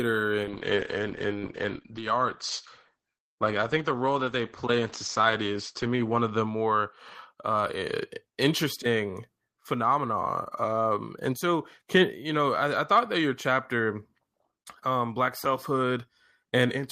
theater and and and and the arts like i think the role that they play in society is to me one of the more uh, interesting phenomena um, and so can you know I, I, thought that your chapter um, black selfhood and